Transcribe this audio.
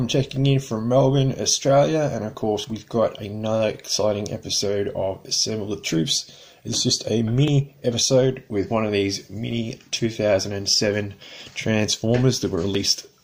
I'm checking in from Melbourne, Australia. And of course, we've got another exciting episode of Assemble the Troops. It's just a mini episode with one of these mini 2007 Transformers that were released